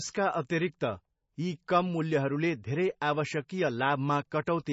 यसका अतिरिक्त, यी कम मूल्यहरूले धेरै आवश्यकीय लाभमा कटौती